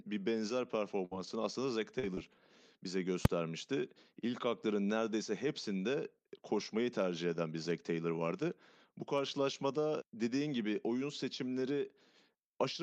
bir benzer performansını aslında Zack Taylor bize göstermişti. İlk hakların neredeyse hepsinde koşmayı tercih eden bir Zack Taylor vardı. Bu karşılaşmada dediğin gibi oyun seçimleri aşırı